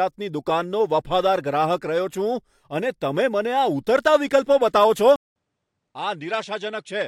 દુકાનનો વફાદાર ગ્રાહક રહ્યો છું, અને તમે મને આ ઉતરતા વિકલ્પો બતાવો છો? આ નિરાશાજનક છે.